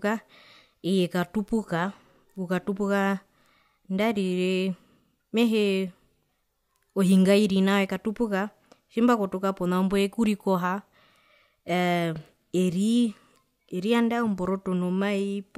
ei ekatupuka okukatupuka andarire mehee ohinga yoiri nao ekatupuka tjimbakotoka pona mbo eekurikoha aa ee eri andae omboroto nomai